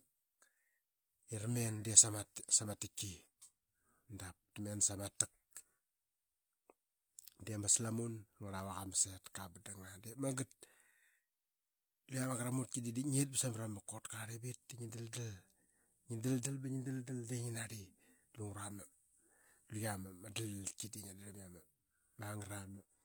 I ramen de sama taki, diip ta men sama tak de ama slamun angarlavak aa masetka ba danga. Diip magat da luqa ma garamutki de diip ngit samra ma kotka arlim biut da ngia daldal. Ngi daldal da ngi narli lungra luya ma daldalki de ngiat darlam i ama